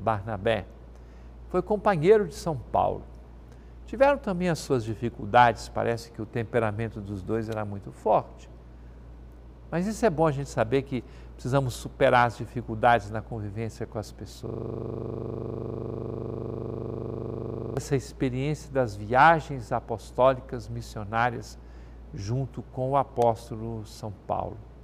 Barnabé. Foi companheiro de São Paulo. Tiveram também as suas dificuldades, parece que o temperamento dos dois era muito forte. Mas isso é bom a gente saber que precisamos superar as dificuldades na convivência com as pessoas. essa experiência das viagens apostólicas missionárias junto com o apóstolo São Paulo.